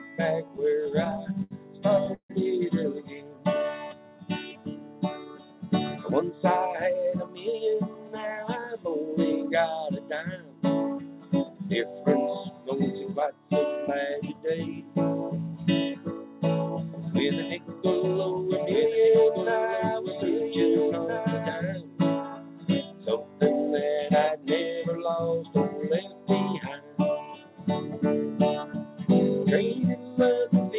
back where I started again. Once I had a million, now I've only got a dime. Difference goes to what's of flag today. With a nickel and I was searching all the time. Something that I'd never lost or left behind. Trading my